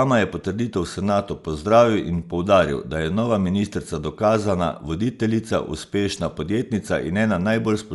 Obama je potrditev v senatu pozdravil in poudaril, da je nova ministrica dokazana voditeljica, uspešna podjetnica in ena najbolj